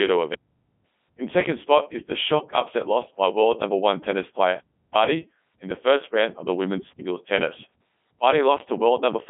judo events. In second spot is the shock upset loss by world number one tennis player Barty in the first round of the women's singles tennis. Barty lost to world number